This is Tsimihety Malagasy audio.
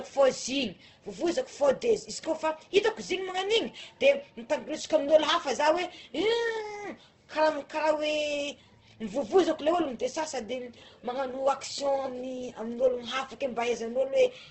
fo izy igny vovozako de izy kôfa itako izy igny magnan'igny de mitady iresaka amign'olo afa za oé kara oé novovozako lay ologno de zah sadt magnagno action amin'ologno hafa ake mba ahaizan'olo oé